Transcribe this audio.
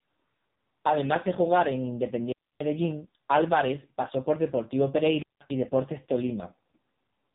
Además de jugar en Independiente Medellín, Álvarez pasó por Deportivo Pereira y Deportes Tolima.